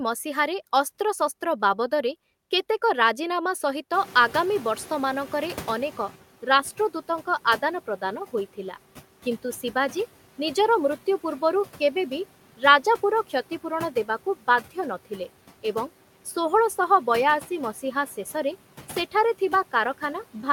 ମସିହାରେ ଅସ୍ତ୍ରଶସ୍ତ୍ର ବାବଦରେ କେତେକ ରାଜିନାମା ସହିତ ଆଗାମୀ ବର୍ଷମାନଙ୍କରେ ଅନେକ ରାଷ୍ଟ୍ରଦୂତଙ୍କ ଆଦାନପ୍ରଦାନ ହୋଇଥିଲା, କିନ୍ତୁ ଶିବାଜୀ ନିଜର ମୃତ୍ୟୁ ପୂର୍ବରୁ କେବେ ବି ରାଜାପୁର କ୍ଷତିପୂରଣ ଦେବାକୁ ବାଧ୍ୟ ନଥିଲେ ଏବଂ ଷୋହଳଶହ ବୟାଅଶୀ ମସିହା ଶେଷରେ ସେଠାରେ ଥିବା କାରଖାନା